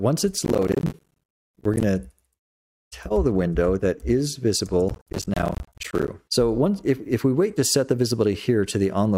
once it's loaded, we're going to tell the window that is visible is now true. So once if, if we wait to set the visibility here to the onload